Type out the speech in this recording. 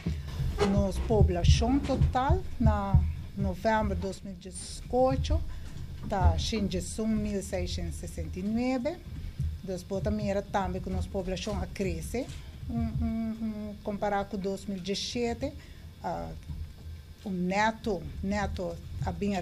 nos população total na novembro de 2018 está 51.669. Depois também era também que nossa população a cresce, mm, um, um, um, comparado com 2017, uh, o neto, neto a bem